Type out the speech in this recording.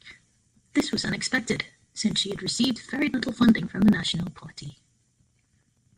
This was unexpected since she had received very little funding from the national party.